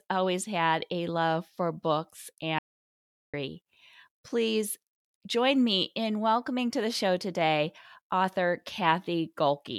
always had a love for books and history. Please join me in welcoming to the show today author Cathy Gohlke.